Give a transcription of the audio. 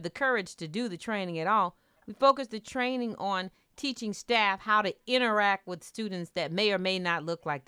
the courage to do the training at all. We focus the training on teaching staff how to interact with students that may or may not look like